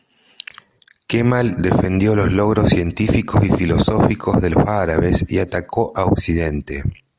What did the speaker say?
Kemal defendió los logros científicos y filosóficos de los árabes y atacó a Occidente.